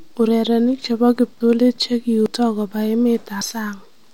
Urerenik chebo kiptulit chekiuuta koba emet sang